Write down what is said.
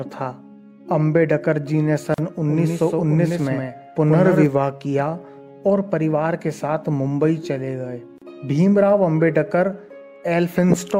था अम्बेडकर जी ने सन 1919 में पुनर्विवाह किया और परिवार के साथ मुंबई चले गए भीमराव अंबेडकर एल्फिनस्टोन